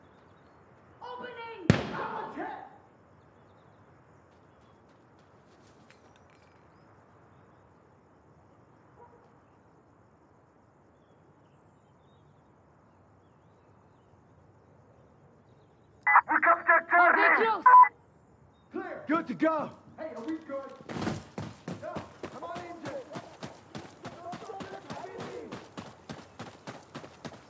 Clear. Good to go. Hey, are we good?